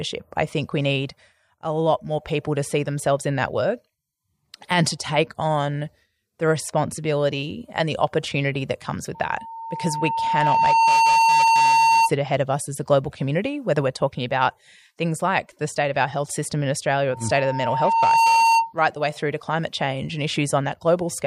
leadership. I think we need a lot more people to see themselves in that work and to take on the responsibility and the opportunity that comes with that because we cannot make progress on the challenges that sit ahead of us as a global community, whether we're talking about things like the state of our health system in Australia or the mm. state of the mental health crisis, right the way through to climate change and issues on that global